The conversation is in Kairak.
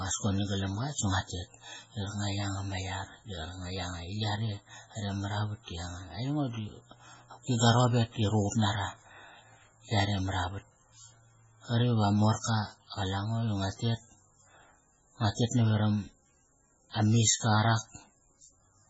nguas koni nagalam ga si ngua tet. Qarkanga yanga ma yar i qarkanga yanga i yare re maravat ti yanga. Aingo di opki ga rowek ti ruqup nara. Yare maravat. Q ari va amorka qa la ngo i ngua tet ngua tet naveram amiska qark